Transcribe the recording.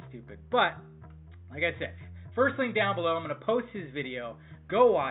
stupid. But like I said, First link down below, I'm going to post his video. Go watch